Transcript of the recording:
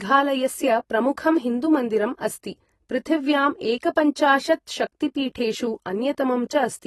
मेघालयस्य प्रमुखं हिन्दुमन्दिरम् अस्ति, पृथिव्यां एकपञ्चाशत् शक्तिपीठेषु अन्यतमम् च अस्ति।